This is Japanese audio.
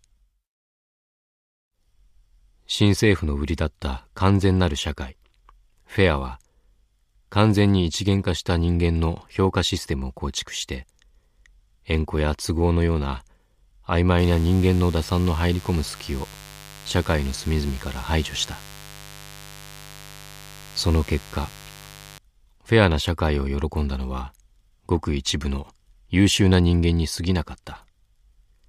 新政府の売りだった完全なる社会フェアは完全に一元化した人間の評価システムを構築して縁故や都合のような曖昧な人間の打算の入り込む隙を社会の隅々から排除したその結果フェアな社会を喜んだのはごく一部の優秀な人間に過ぎなかった